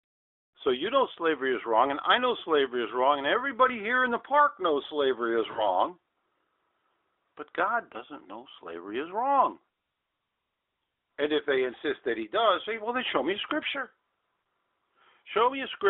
So you know slavery is wrong, and I know slavery is wrong, and everybody here in the park knows slavery is wrong. But God doesn't know slavery is wrong. And if they insist that he does, say, well, then show me a scripture. Show me a